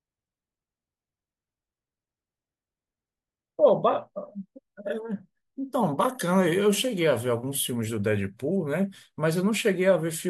Pô, É, Então, bacana. Eu cheguei a ver alguns filmes do Deadpool, né? Mas eu não cheguei a ver